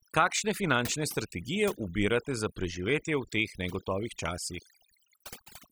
Kakšne finančne strategije ubirate za preživetje v teh negotovih časih?